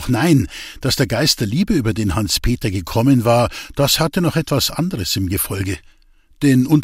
nein, dass der Geist der Liebe über den Hans-Peter gekommen war, das hatte noch etwas anderes im Gefolge. Denn unter